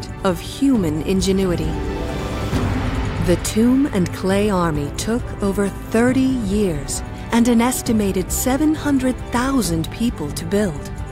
of human ingenuity. The tomb and clay army took over 30 years and an estimated 700,000 people to build.